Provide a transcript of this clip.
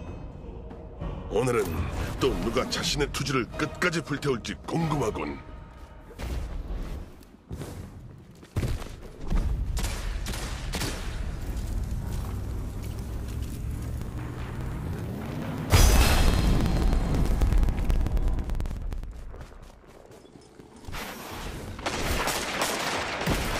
오늘은 또 누가 자신의 투지를 끝까지 불태울지 궁금하군